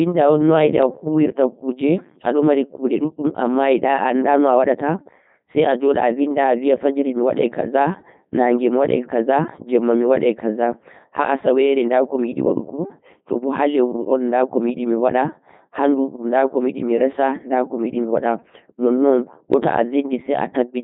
winda no ayiɗeri ahuwa kuɗe ma, arannii alatta aɗon andi kude a huwata ha nyaloma mai. Fajira miwaɗan kaza, naàge miwaɗan kaza jemma nda ko mi watta. Asawe be alal nda ko mi watta nonnon ha leuru be